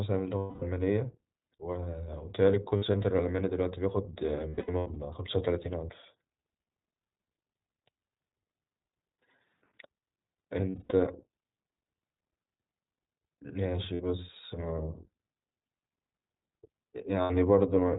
مثلا اللغة الألمانية و... وتهيألي الكول سنتر الألماني دلوقتي بياخد آه، مينيموم خمسة وتلاتين ألف انت ماشي بس آه، يعني برضه ما-